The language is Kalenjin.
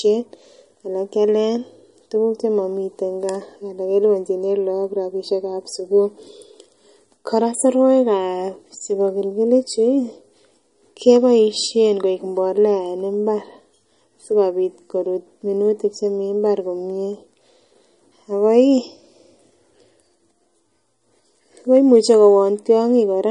alan kialen tukuk chemomkten gaa ana kelibonchine lok rabishekab sukul. Koraa soroikab chebogilgil ichu ih keboishen koik imbolea en imbar sikopit korut minutik chemii imbar komie akoi akoimuche kowon tyonkik koraa